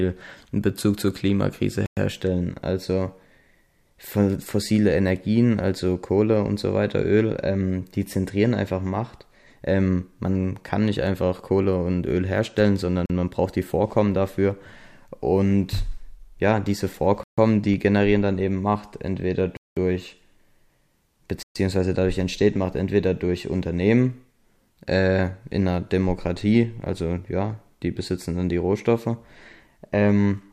einen Bezug zur Klimakrise herstellen. Also fossile Energien, also Kohle und so weiter, Öl, ähm, die zentrieren einfach Macht. Ähm, man kann nicht einfach Kohle und Öl herstellen, sondern man braucht die Vorkommen dafür. Und ja, diese Vorkommen, die generieren dann eben Macht, entweder durch, beziehungsweise dadurch entsteht Macht, entweder durch Unternehmen äh, in einer Demokratie, also ja, die besitzen dann die Rohstoffe, ähm,